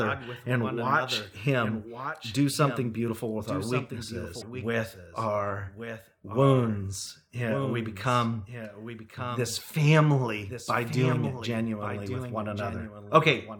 God with one another and watch Him do something beautiful with our weaknesses, with our wounds. yeah, we become this family by doing it genuinely with one another. Okay,